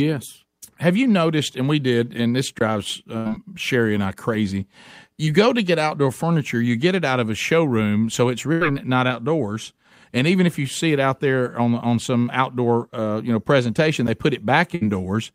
yes have you noticed and we did and this drives um, sherry and i crazy you go to get outdoor furniture, you get it out of a showroom, so it's really not outdoors. And even if you see it out there on on some outdoor uh, you know presentation, they put it back indoors.